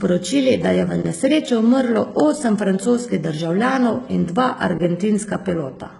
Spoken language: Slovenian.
sporočili, da je v nesreči umrlo osem francoskih državljanov in dva argentinska pilota.